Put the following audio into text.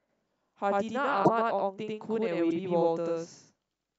Hartinah Ahmad Ong Teng Koon and Wiebe Wolters